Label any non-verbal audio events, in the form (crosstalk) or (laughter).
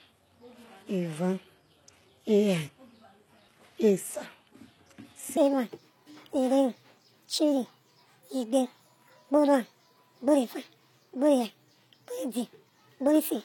eva (noise) era esa serua ere chiri igbe (noise) igboru goro eva goru ere goru edge ugoru ise